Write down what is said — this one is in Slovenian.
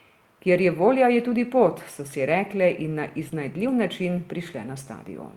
Kjer je volja, je tudi pot, so si rekle in na iznajdljiv način prišle na stadion.